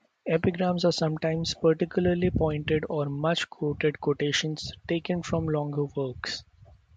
Epigrams are sometimes particularly pointed or much-quoted quotations taken from longer works.